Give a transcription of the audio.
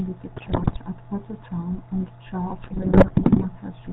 a church at Watertown on the Charles River in Massachusetts.